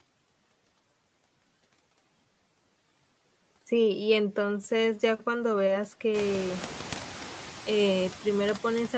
Sí, y entonces ya cuando veas que eh, primero pones